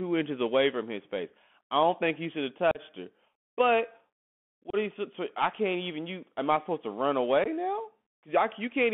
two inches away from his face, I don't think he should have touched her. But what what is so I can't even you am I supposed to run away now? Cuz you can't